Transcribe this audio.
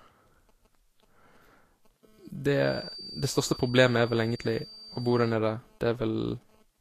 det Det største problemet er vel egentlig å bo der nede, det er vel